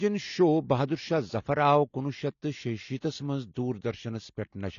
show Bahadur Shah Zafar آو کُنوُہ سیٚتھ تہٕ شیشیٖتھ مَنٛز دور دَرشَنَس پیٹھ نَشٔر